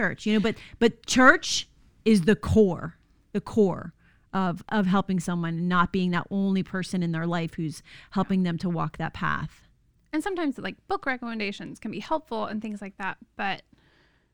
church you know but but church is the core the core of of helping someone and not being that only person in their life who's helping them to walk that path and sometimes like book recommendations can be helpful and things like that but